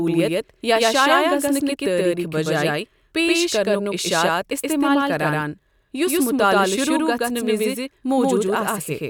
قٔبوٗلیت یا شایع گژھنہٕ کہِ تٲریخہ بجایہِ پیش کرنُک اشاعت اِستعمال کران یُس مُطالعہٕ شُروع گژھنہٕ وِزِ موجود آسِہے۔